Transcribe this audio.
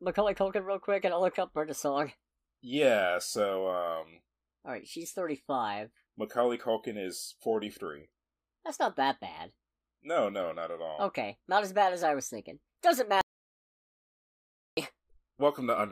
Macaulay Culkin real quick, and I'll look up Brenda Song. Yeah. So. um... All right, she's thirty-five. Macaulay Culkin is forty-three. That's not that bad. No, no, not at all. Okay, not as bad as I was thinking. Doesn't matter. Welcome to Under